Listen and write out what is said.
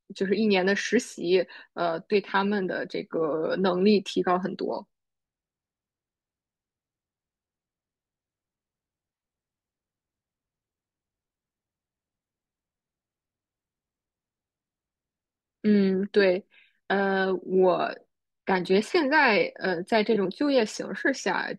就是一年的实习，呃，对他们的这个能力提高很多。嗯，对，呃，我感觉现在呃，在这种就业形势下，